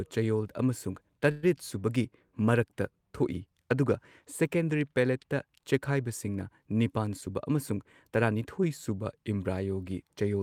ꯆꯌꯣꯜ ꯑꯃꯁꯨꯡ ꯇꯔꯦꯠ ꯁꯨꯕꯒꯤ ꯃꯔꯛꯇ ꯊꯣꯛꯏ꯫ ꯑꯗꯨꯒ ꯁꯦꯀꯦꯟꯗꯔꯤ ꯄꯦꯂꯦꯠꯇ ꯆꯦꯈꯥꯢꯕꯁꯤꯡꯅ ꯅꯤꯄꯥꯟ ꯁꯨꯕ ꯑꯃꯁꯨꯡ ꯇꯔꯥꯅꯤꯊꯣꯏ ꯁꯨꯕ ꯢꯝꯕ꯭ꯔꯥꯢꯌꯣꯒꯤ